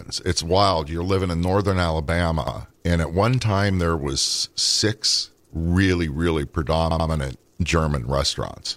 It's wild. You're living in northern Alabama, and at one time there was six really, really predominant German restaurants